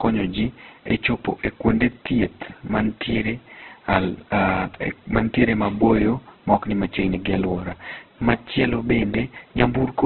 konyo ji e chopo kuonde thieth mantiere maboyo maokni machiegni gi alwora. Machielo bende, nyamburko